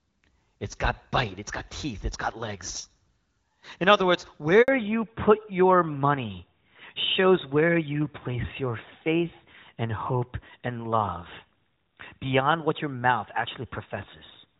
It's got bite, it's got teeth, it's got legs. In other words, where you put your money shows where you place your faith and hope and love beyond what your mouth actually professes.